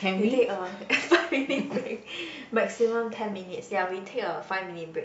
you take a five minutes break maximum ten minutes ya we take a five minute break